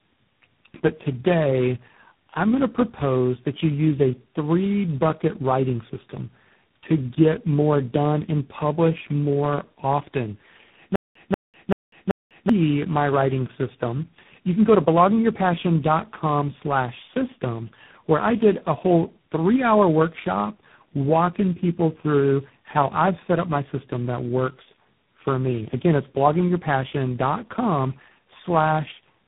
But today, I'm going to propose that you use a three bucket writing system to get more done and publish more often. Now, see my writing system, you can go to bloggingyourpassion.com slash system, where I did a whole three-hour workshop walking people through how I've set up my system that works for me. Again, it's bloggingyourpassion.com slash